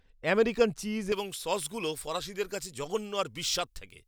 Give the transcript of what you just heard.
American cheese এবং সসগুলো ফরাসিদের কাছে জঘন্য আর বিস্বাদ ঠেকে।